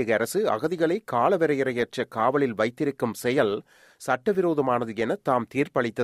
அரசு அகதிகளை காலவரையறையற்ற காவலில் வைத்திருக்கும் செயல் சட்டவிரோதமானது என தாம் தீர்ப்பளித்ததாக